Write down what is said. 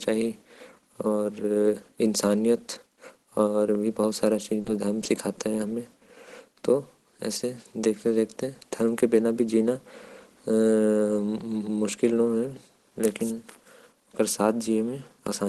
डर के